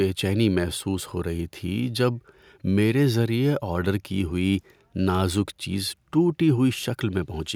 بے چینی محسوس ہو رہی تھی جب میرے ذریعے آرڈر کی ہوئی نازک چیز ٹوٹی ہوئی شکل میں پہنچی۔